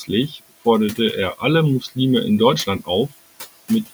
Zusätzlich forderte er alle Muslime in Deutschland auf, mit